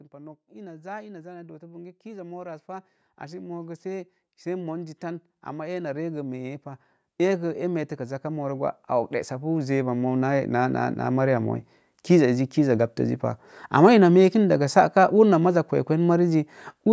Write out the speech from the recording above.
nok ina za sə dooto bonge kiiza moorə as fa ashe moogə sai mon tan egə meepa, eggə e meetək zaka moorə gwapa a og de'sapu zeeb moou na mari mna mooi, kiiza ezi kiiza gaptəzpa amma ina meeku daga sa'ka ur na mazza kevekwen marizzi